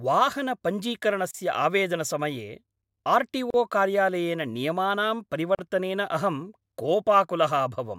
वाहनपञ्जीकरणस्य आवेदनसमये R T O कार्यालयेन नियमानां परिवर्तनेन अहं कोपाकुलः अभवम्।